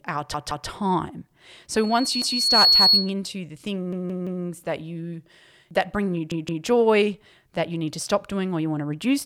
our time. So once you start tapping into the things that you that bring you joy, that you need to stop doing or you want to reduce